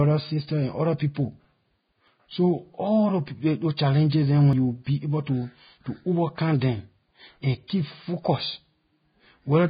sister and orda people so all those challenges dem when you be able to overcome dem and keep focus whether